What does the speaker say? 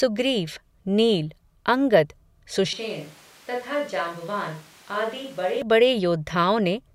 सुग्रीव, नील, अंगद, सुषेण, तथा जांबवान, आदि बड़े बड़े योद्धाओं ने,